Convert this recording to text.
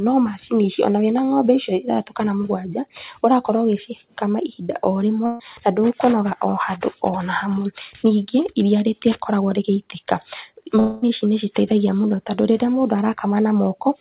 no macini icio ona wĩna ng'ombe icio ithathatũ kana mũgwanja ũrakorwo ũgĩcikama ihinda o rĩmwe na ndũkũnoga ona handũ ona hamwe. Ningĩ iria rĩtikoragwo rĩgĩitĩka macini ici nĩiteithagia mũno tondũ rĩrĩa mũndũ arakama na moko